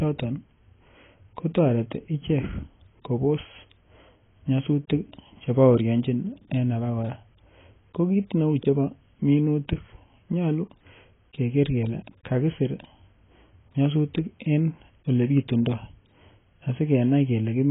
choton kotoreti ichek kobos nyasutik chebourionjin en aba kora ko kiit neu chebo minutik nyolu keker kele kakisir anyasutik en ole bitundoi asikenai kele